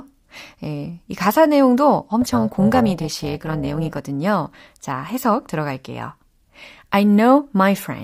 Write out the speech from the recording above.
예, 이 가사 내용도 엄청 공감이 되실 그런 내용이거든요. 자, 해석 들어갈게요. I know my